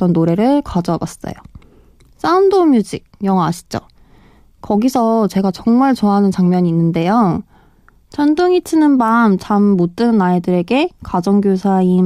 노래를 가져와 봤어요. 사운드 오브 뮤직 영화 아시죠? 거기서 제가 정말 좋아하는 장면이 있는데요. 전둥이 치는 밤 잠 못 드는 아이들에게 가정교사인